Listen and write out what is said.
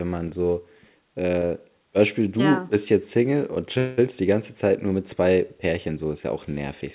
wenn man so, äh, Beispiel, du ja. bist jetzt Single und chillst die ganze Zeit nur mit zwei Pärchen, so ist ja auch nervig